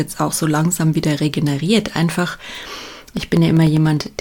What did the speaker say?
jetzt auch so langsam wieder regeneriert. Einfach, ich bin ja immer jemand,